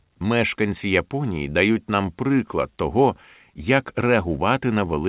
Мешканці Японії дають нам приклад того, як реагувати на велику